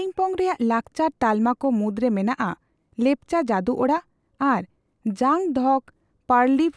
ᱠᱟᱞᱤᱢᱯᱚᱝ ᱨᱮᱭᱟᱜ ᱞᱟᱠᱪᱟᱨ ᱛᱟᱞᱢᱟ ᱠᱚ ᱢᱩᱫᱽᱨᱮ ᱢᱮᱱᱟᱜᱼᱟ ᱞᱮᱯᱪᱟ ᱡᱟᱹᱫᱩ ᱚᱲᱟᱜ ᱟᱨ ᱡᱟᱝ ᱫᱷᱳᱠ ᱯᱟᱞᱨᱤ